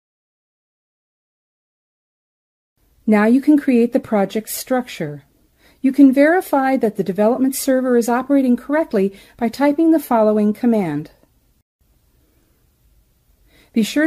Now you can create the project structure. You can verify that the development server is operating correctly by typing the following command. Be sure